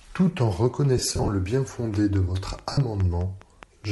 Tout en reconnaissant le bien-fondé de votre amendement, j’en